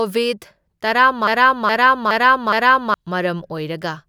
ꯀꯣꯕꯤꯚ ꯇꯔꯥꯃꯥꯄꯜꯒꯤ ꯃꯔꯝ ꯑꯣꯏꯔꯒ꯫